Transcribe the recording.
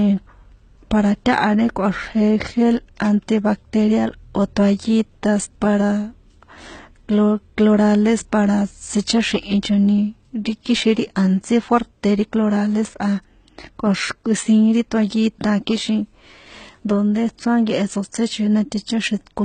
enn para táha ri kꞌuaxrje gel antibacteria toallitas para clo cloralex para tsicháxi̱hichoni kixin ri a̱ntsí fuérte̱ ri cloralex a kꞌua ko siín ri toallita a kixin donde chrán nkehe tsotséchoni na ticháxi̱n con